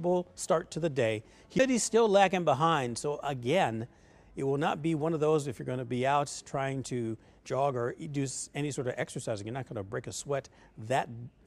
start to the day. Humidity's still lagging behind, so again, it will not be one of those if you're going to be out trying to jog or do any sort of exercising. You're not going to break a sweat that